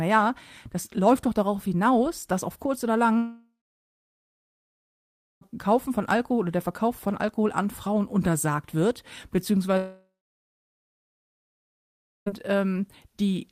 naja, das läuft doch darauf hinaus, dass auf kurz oder lang Verkaufen von Alkohol oder der Verkauf von Alkohol an Frauen untersagt wird, beziehungsweise Und ähm, die,